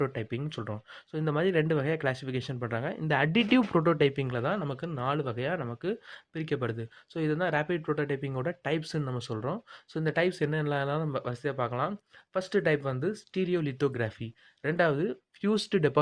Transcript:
ப்ரோட்டோடைப்பிங்னு சொல்கிறோம் ஸோ இந்த மாதிரி ரெண்டு வகையாக கிளாஸிஃபிகேஷன் பண்ணுறாங்க இந்த அடிட்டிவ் ப்ரோட்டோடைப்பிங்கில் தான் நமக்கு நாலு வகையாக நமக்கு பிரிக்க பிரிக்கப்படுது ஸோ இது தான் ரேபிட் ப்ரோட்டோடைப்பிங்கோட டைப்ஸ்ன்னு நம்ம சொல்கிறோம் ஸோ இந்த டைப்ஸ் என்னென்னலாம் நம்ம வசதியாக பார்க்கலாம் ஃபஸ்ட்டு டைப் வந்து ஸ்டீரியோ லித்தோகிராஃபி ரெண்டாவது ஃபியூஸ்டு